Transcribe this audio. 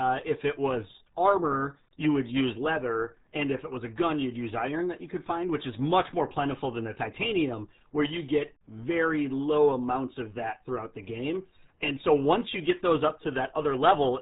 uh, if it was armor, you would use leather, and if it was a gun, you'd use iron that you could find, which is much more plentiful than the titanium, where you get very low amounts of that throughout the game. And so once you get those up to that other level,